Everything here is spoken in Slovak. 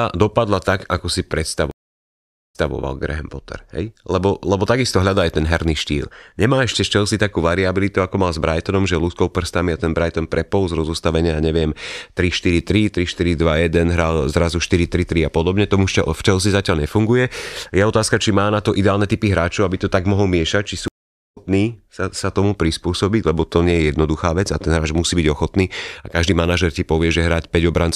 dopadla tak, ako si predstavoval Graham Potter. Hej? Lebo, lebo takisto hľadá aj ten herný štýl. Nemá ešte ešte si takú variabilitu, ako mal s Brightonom, že ľudskou prstami a ten Brighton prepol z rozostavenia, neviem, 3-4-3, 3-4-2-1, hral zrazu 4-3-3 a podobne. Tomu v Chelsea zatiaľ nefunguje. Je otázka, či má na to ideálne typy hráčov, aby to tak mohol miešať, či sú ochotní sa, sa tomu prispôsobiť, lebo to nie je jednoduchá vec a ten hráč musí byť ochotný a každý manažer ti povie, že hrať 5 obrancový